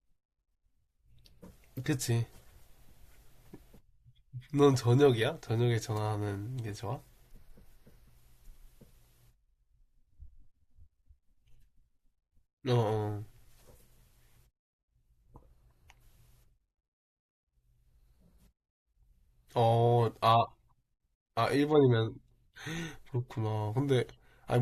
그치. 넌 저녁이야? 저녁에 전화하는 게 좋아? 어, 어, 어, 아, 아, 1번이면 그렇구나. 근데, 아니,